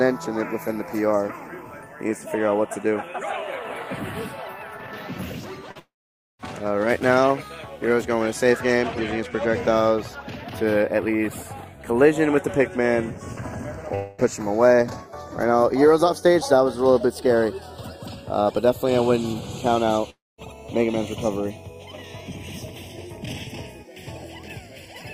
mention it within the PR. He needs to figure out what to do. Uh, right now, Hiro's going with a safe game, using his projectiles to at least collision with the Pikmin push him away. Right now, Hiro's off stage, so that was a little bit scary. Uh, but definitely I wouldn't count out Mega Man's recovery.